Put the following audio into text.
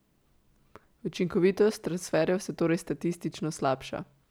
Učinkovitost transferjev se torej statistično slabša.